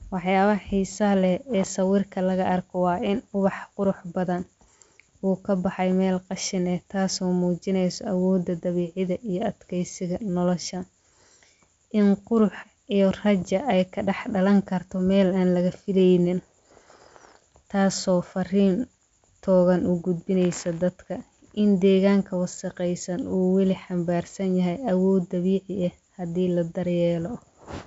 Waxee, awaxiisa leh ee sawirka laga arko waa inubax qurx badan uu ka baxay meel qashane taasoo muujineysu awoodda dabiicida iyo adkaysiga nolosha. In qurx iyo rajay ka dhaxdhalan karto meel aan laga filaynin, taasoo fariintoon u gudbinaysa dadka. In deegaanka waqooyi saakay u welin xambaarsan yahay awood dabiici ah haddii la daryeelo.